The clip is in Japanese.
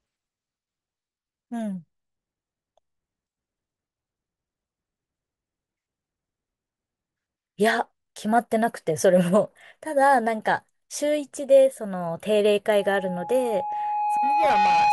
う。うん。いや、決まってなくて、それも。ただ、なんか、週一で、その、定例会があるので、その日はまあ、